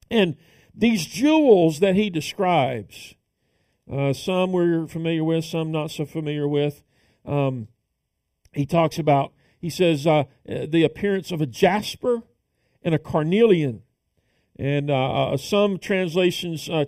And these jewels that he describes uh, some we're familiar with, some not so familiar with. Um, he talks about, he says, uh, the appearance of a jasper and a carnelian. And uh, uh some translations uh,